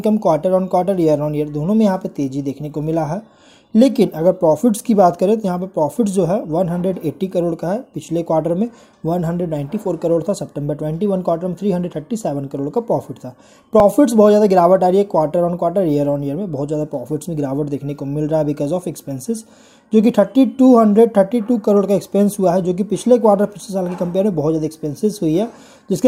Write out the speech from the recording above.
income quarter on quarter year on year दोनों में यहाँ पर तेज़ी देखने को मिला है लेकिन अगर प्रॉफिट्स की बात करें तो यहाँ पर प्रॉफिट्स जो है वन हंड्रेड एट्टी करोड़ का है पिछले क्वार्टर में one hundred ninety four crore था सितंबर वन क्वार्टर में three hundred thirty seven crore का प्रॉफिट था प्रॉफिट्स बहुत ज़्यादा गिरावट आ रही है quarter on quarter year on year में बहुत ज़्यादा प्रॉफिट्स में गिरावट देखने को मिल रहा है बिकॉज ऑफ एक्सपेंसिस जो कि thirty two hundred thirty two crore का एक्सपेंस हुआ है जो कि पिछले क्वार्टर पिछले साल के कंपेयर में बहुत ज़्यादा एक्सपेंसिस हुई है जिसके